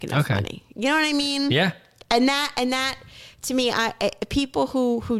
enough okay. money you know what i mean yeah and that and that to me I, I, people who who